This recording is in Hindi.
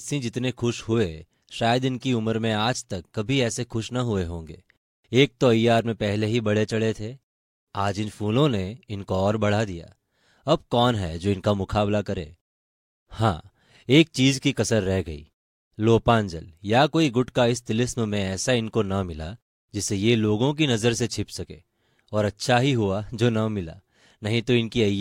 सिंह जितने खुश हुए शायद इनकी उम्र में आज तक कभी ऐसे खुश न हुए होंगे एक तो अयार में पहले ही बड़े चढ़े थे आज इन फूलों ने इनको और बढ़ा दिया अब कौन है जो इनका मुकाबला करे हाँ एक चीज की कसर रह गई लोपांजल या कोई गुट का इस तिलिस्म में ऐसा इनको न मिला जिसे ये लोगों की नज़र से छिप सके और अच्छा ही हुआ जो न मिला नहीं तो इनकी